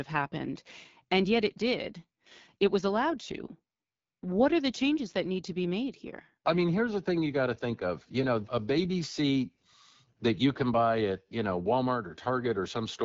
have happened. And yet it did. It was allowed to. What are the changes that need to be made here? I mean, here's the thing you got to think of. You know, a baby seat that you can buy at, you know, Walmart or Target or some